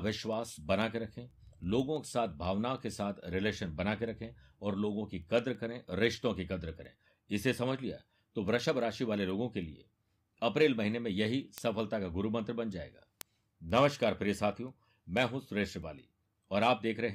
विश्वास बना के रखें लोगों के साथ भावना के साथ रिलेशन बना के रखें और लोगों की कद्र करें रिश्तों की कद्र करें इसे समझ लिया तो वृषभ राशि वाले लोगों के लिए अप्रैल महीने में यही सफलता का गुरु मंत्र बन जाएगा नमस्कार प्रिय साथियों मैं हूं सुरेश शिवाली और आप देख रहे